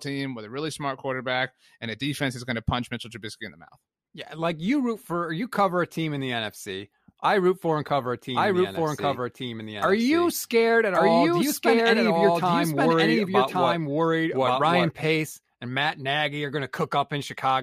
team with a really smart quarterback and a defense is going to punch Mitchell Trubisky in the mouth. Yeah, like you root for, you cover a team in the NFC. I root for and cover a team in the NFC. Are you scared at all? Do you spend any of your time worried about what what Ryan Pace and Matt Nagy are going to cook up in Chicago.